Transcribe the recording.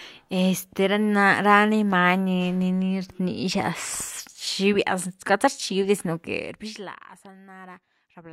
Este ra ni na, ra ni many ni-ni rniyas xchivias za cka queity za rchib dia zino que rbix láxa ni ná r ara